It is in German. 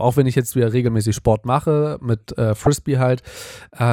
auch wenn ich jetzt wieder regelmäßig Sport mache, mit äh, Frisbee halt, äh,